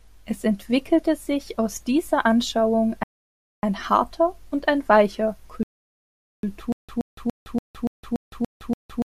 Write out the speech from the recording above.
Es entwickelte sich aus dieser Anschauung ein harter und ein weicher